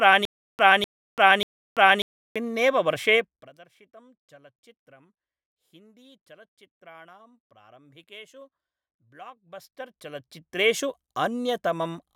तस्मिन्नेव वर्षे प्रदर्शितं चलच्चित्रं, हिन्दीचलच्चित्राणां प्रारम्भिकेषु ब्लोकबस्टर्चलच्चित्रेषु अन्यतमम्